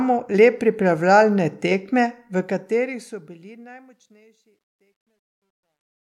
le pripravljalne tekme, v katerih so bili najmočnejši tekmec Bolgari.